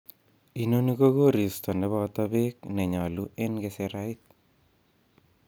Inoni ko koristo neboto beek nenyolu en keserait.